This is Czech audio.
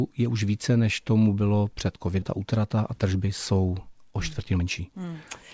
je už více, než tomu bylo před covidem, ta útrata a tržby jsou o čtvrtinu menší. Hmm.